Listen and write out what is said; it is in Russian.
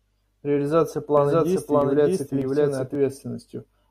Реализация плана действий является коллективной ответственностью,